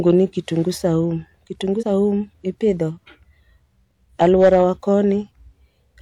ni kitungu saumu, kitungu saumu ipidho alworawa koni.